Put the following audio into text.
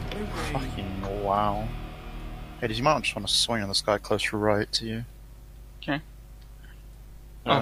Fucking wow. Hey, did you mind just want to swing on this guy closer right to you? Okay. Um, oh.